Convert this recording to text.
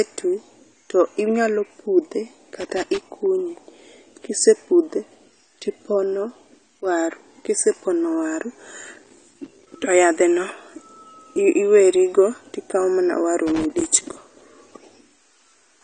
Kosetwi to inyalo pudhe kata ikunye, kisepudhe to ipono waru. Kisepono waru to yadheno iweri go to ikawo mana waru ma idichgo.